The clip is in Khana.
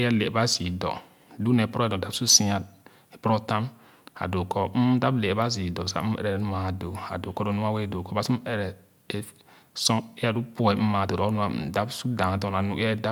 ale aba zü dɔ lu nue poro edɔɔ da su sia poro tam a doo kɔ mda lec aba zü dɔ sa m ɛrɛ mu maa doo a doo kɔ lo nu a bee doo kɔ sor m ɛrɛ sor e alu pue sa m maa doo lorgor mda su lo sor su daa dorna nu e aw tam